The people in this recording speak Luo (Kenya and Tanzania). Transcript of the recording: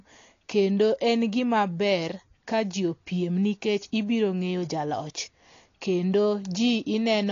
kendo en gima ber ka ji opiem nikech ibiro ng'eyo jaloch. Kendo ji ineno